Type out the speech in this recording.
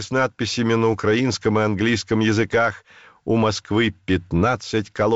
с надписями на украинском и английском языках «У Москвы 15